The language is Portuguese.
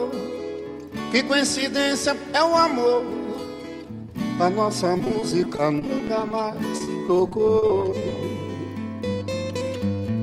Que coincidência é o amor. A nossa música nunca mais tocou.